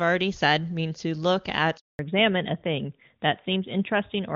already said mean to look at examine a thing that seems interesting or